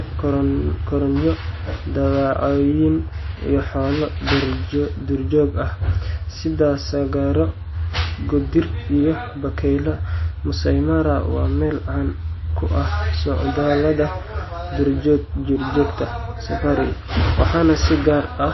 goronyo, dawacooyin, iyo xoolo duurjoog ah sida sagaaro, goodir, iyo bakayleyaal. Maasaai Mara waa meel caan ku ah socdaallada duurjoogta safari, waxaana si gaar ah